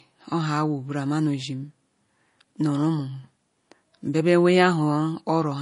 oba mama nziem wu nu rumum nbia bea nwahia ha oro nha